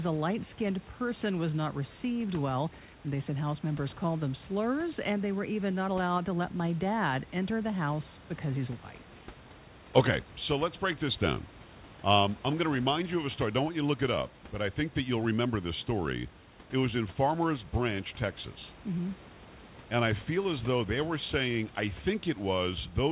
a light skinned person was not received well. They said house members called them slurs and they were even not allowed to let my dad enter the house because he's white. Okay, so let's break this down. Um, I'm going to remind you of a story. I don't want you to look it up, but I think that you'll remember this story. It was in Farmers Branch, Texas. Mm-hmm. And I feel as though they were saying, I think it was those